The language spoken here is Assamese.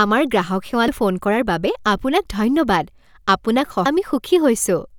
আমাৰ গ্ৰাহক সেৱালৈ ফোন কৰাৰ বাবে আপোনাক ধন্যবাদ। আপোনাক আমি সুখী হৈছোঁ।